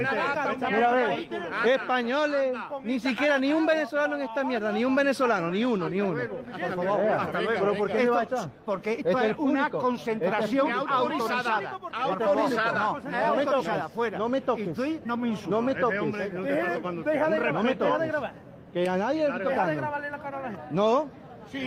Mira, a ver, españoles, ni siquiera ni un venezolano en esta mierda, ni un venezolano, ni uno, ni uno. Por favor, hasta luego. Pero ¿por qué esto, porque este esto es, una concentración este autorizada. Autorizada. Este no me toques, Fuera. no me toques. estoy, No me insultes. No me toques. Deja de grabar. Que a nadie le toca. Sí, cara a No.